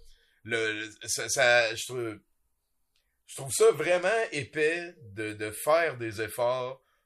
le, ça, je trouve, je trouve ça vraiment épais de, faire des efforts